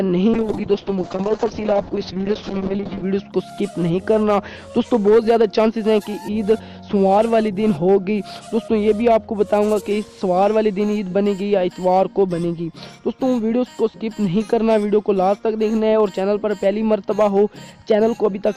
نہیں ہوگی دوستوں مکمل تفصیل آپ کو اس ویڈیوز میں ملے گی ویڈیوز کو سکپ نہیں کرنا دوستوں بہت زیادہ چانسز ہیں کہ عید سوار والے دن ہوگی دوستوں یہ بھی آپ کو بتاؤں گا کہ سوار والے دن عید بنے گی یا اتوار کو بنے گی دوستوں ویڈیوز کو سکپ نہیں کرنا ویڈیو کو لاسٹ تک دیکھنا ہے اور چینل پر پہلی مرتبہ ہو چینل کو ابھی تک